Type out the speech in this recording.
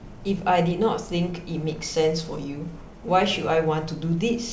if I did not think it make sense for you why should I want to do this